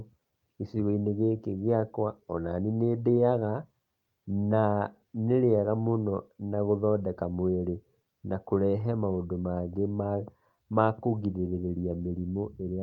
gĩcigo-inĩ gĩkĩ gĩakũa, onaniĩ nĩndĩaga, naa, nĩrĩega mũno na gũthondeka mwĩrĩ, na kũrehe maũndũ mangĩ ma ma kũrigĩrĩria mĩrimũ ĩrĩa